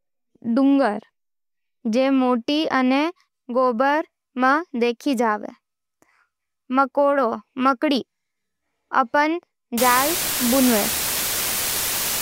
डुंगर, जे मोटी अने गोबर मं देखे जावे। मकोड़ी मकड़ी अपन जाल बुनवे।